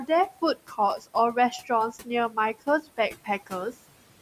there food courts or restaurants near Michaels Backpackers